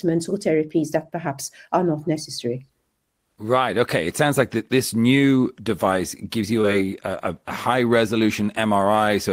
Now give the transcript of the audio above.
or therapies that perhaps are not necessary. Right. Okay. It sounds like that this new device gives you a, a, a, high resolution MRI, so